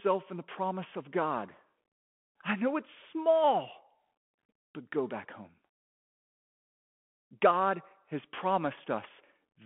yourself in the promise of God. I know it's small, but go back home. God has promised us